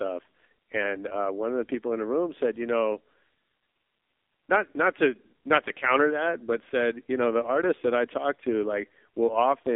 stuff. And uh, one of the people in the room said, you know, not not to not to counter that, but said, you know, the artists that I talk to, like, will often